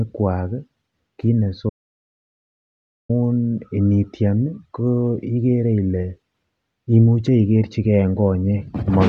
Kwak kit nesomani amun initiem igere Kole imuche igerchi en konyek makole